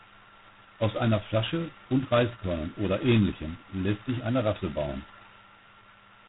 Aus einer Flasche und Reiskörnern oder Ähnlichem lässt sich eine Rassel bauen.